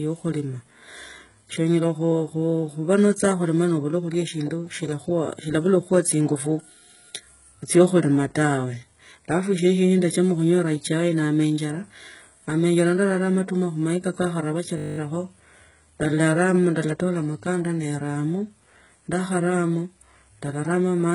yakhulima sonyala khubanocha khulima nobule khulia shindu shilabula khulhuwo chingufu chio khulima tawe alafu shi ndayanza khurumishila ninywa echai noli ne injala nfana amatuma khumaika kambachilacho embolela abana balatolakho amatuma neramo ndakharamo ndaranamo